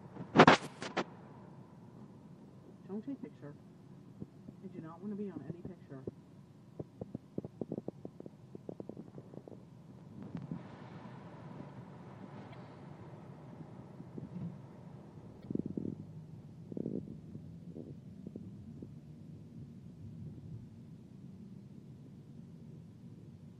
Don't take picture. I do not want to be on any picture.